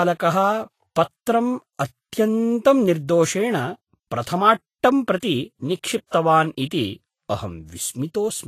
बालकः पत्रम् अत्यन्तं निर्दोषेण प्रथमाट्टं प्रति निक्षिप्तवान् इति अहं विस्मितोऽस्मि।